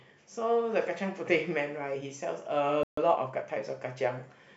so the kacang-puteh man right he sells a lot of grab packs of kacang